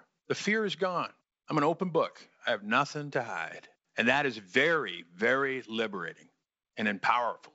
The fear is gone. I'm an open book. I have nothing to hide. And that is very, very liberating and empowering.